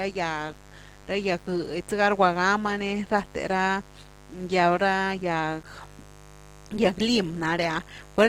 gyag, ra gyag gëdy zëga rgwa ga mani rathe ra gyag ra gyag, gyag lim náre’a